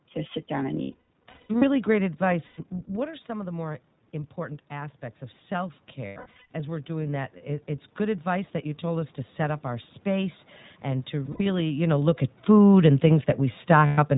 to sit down and eat. That's really great advice. what are some of the more important aspects of self care as we're doing that. It's good advice that you told us to set up our space and to really, you know, look at food and things that we stock up in